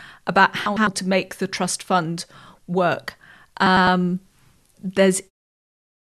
about how to make the trust fund work. Um, there's even